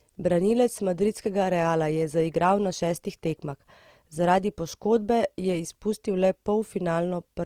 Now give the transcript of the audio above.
Branilec madridskega Reala je zaigral na šestih tekmah, zaradi poškodbe je izpustil le polfinalno